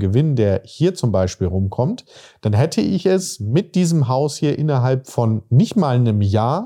Gewinn, der hier zum Beispiel rumkommt, dann hätte ich es mit diesem Haus hier innerhalb von nicht mal einem Jahr